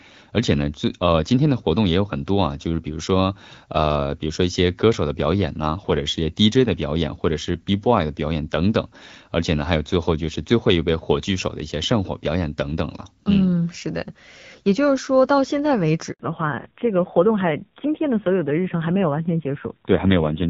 而且呢，最呃今天的活动也有很多啊，就是比如说呃，比如说一些歌手的表演呐，或者是一些 DJ 的表演，或者是 B boy 的表演等等。而且呢，还有最后就是最后一位火炬手的一些圣火表演等等了。嗯，是的，也就是说到现在为止的话，这个活动还今天的所有的日程还没有完全结束。对，还没有完全